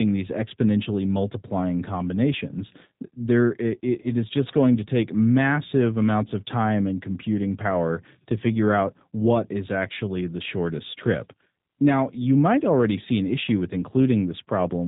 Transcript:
these exponentially multiplying combinations. There it, it is just going to take massive amounts of time and computing power to figure out what is actually the shortest trip. Now, you might already see an issue with including this problem